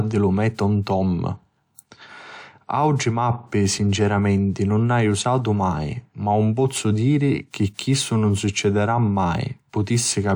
di lu me tom-tom. Autri mappi sinceramenti nun aiu usatu mai ma nun pozzu diri chi chistu nun succedi mai, putissi